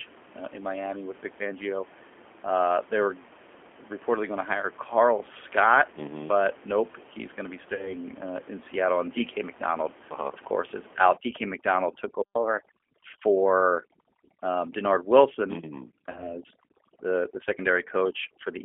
uh, in Miami with Vic Fangio. Uh, they were reportedly going to hire Karl Scott, mm-hmm. but nope, he's going to be staying uh, in Seattle. And DK McDonald, uh-huh. of course, is out. DK McDonald took over for um, Dennard Wilson as the the secondary coach for the